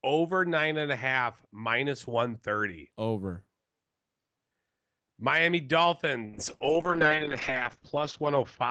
over nine and a half minus one thirty. Over. Miami Dolphins over nine and a half plus one oh five.